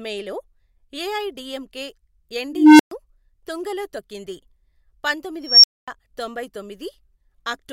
మేలో, ఏఐడిఎంకే తుంగలో తొక్కింది, పంతొమ్మిది తొంభైతొమ్మిది